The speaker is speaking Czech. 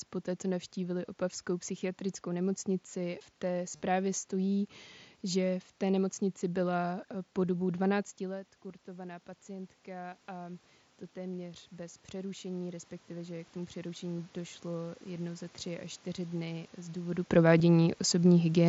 poté co navštívili Opavskou psychiatrickou nemocnici. V té zprávě stojí, že v té nemocnici byla eh, po dobu 12 let kurtovaná pacientka a to téměř bez přerušení, respektive, že k tomu přerušení došlo jednou za tři až čtyři dny z důvodu provádění osobní hygieny